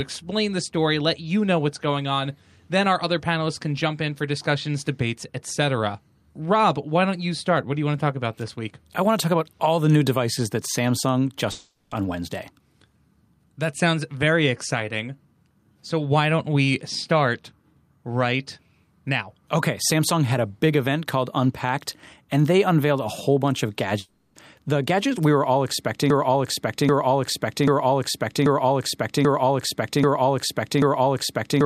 explain the story, let you know what's going on, then our other panelists can jump in for discussions, debates, etc. Rob, why don't you start? What do you want to talk about this week? I want to talk about all the new devices that Samsung just on Wednesday. That sounds very exciting. So why don't we start right now? Okay, Samsung had a big event called Unpacked, and they unveiled a whole bunch of gadgets. The gadget we were all expecting